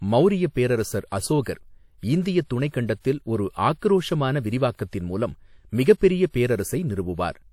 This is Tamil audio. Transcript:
மௌரியப் பேரரசர் அசோகர் இந்தியத் துணைக் கண்டத்தில் ஒரு ஆக்கிரோஷமான விரிவாக்கத்தின் மூலம் மிகப் பெரிய பேரரசை நிறுவுவார்.